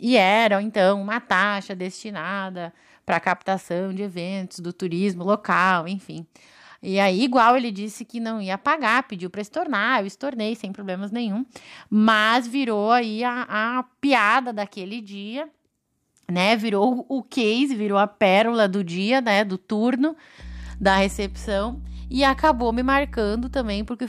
e eram, então, uma taxa destinada para captação de eventos do turismo local, enfim. E aí, igual ele disse que não ia pagar, pediu para estornar, eu estornei sem problemas nenhum, mas virou aí a, a piada daquele dia, né? Virou o case, virou a pérola do dia, né? Do turno da recepção e acabou me marcando também, porque